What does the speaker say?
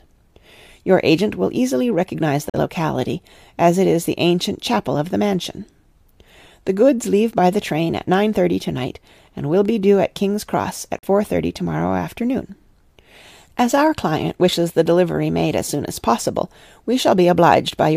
Your agent will easily recognize the locality, as it is the ancient chapel of the mansion. The goods leave by the train at 9:30 tonight and will be due at King's Cross at 4:30 tomorrow afternoon. As our client wishes the delivery made as soon as possible, we shall be obliged by your